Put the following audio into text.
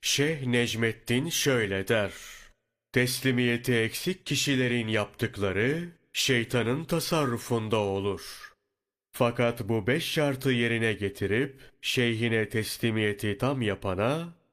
Şeyh Necmettin şöyle der. Teslimiyeti eksik kişilerin yaptıkları şeytanın tasarrufunda olur. Fakat bu beş şartı yerine getirip şeyhine teslimiyeti tam yapana